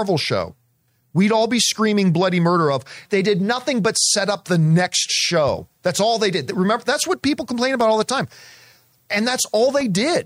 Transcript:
show, we'd all be screaming bloody murder of they did nothing but set up the next show. That's all they did. Remember, that's what people complain about all the time. And that's all they did.